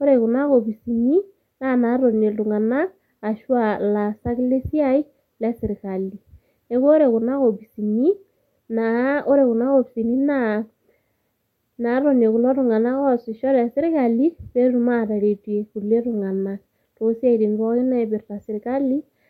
ore kuna kopisini , naa natonie iltunganak ashuaa ilaasak lesiai le sirkali. Niaku ore kuna kopisini, naa ore kuna kopisini naa natonie kulo tunganak oosisho te sirkali petum ataretie irkulie tunganak tosiatin pookin naipirta sirkali